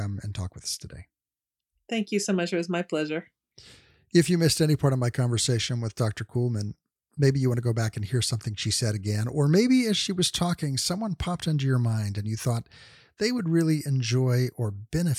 come and talk with us today. Thank you so much. It was my pleasure. If you missed any part of my conversation with Dr. Coolman, maybe you want to go back and hear something she said again. Or maybe as she was talking, someone popped into your mind and you thought they would really enjoy or benefit